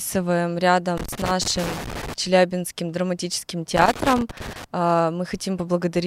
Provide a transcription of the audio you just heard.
записываем рядом с нашим Челябинским драматическим театром. А, мы хотим поблагодарить